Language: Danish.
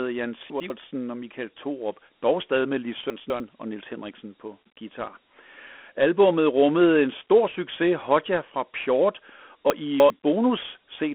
Jan Sivertsen og Michael Thorup, dog stadig med Lis Sørensen og Nils Henriksen på guitar. Albummet rummede en stor succes, Hodja fra Pjort, og i bonus-CD'en,